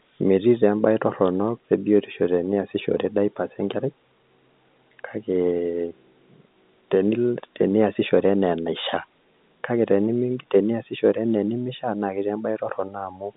Metii taa embaye torrono ebiotisho teniasishore diapers enkerai kake teniasishore enaa enaishia, kake teniasishore enaa enemishiaa naa ketii embaye torrono amu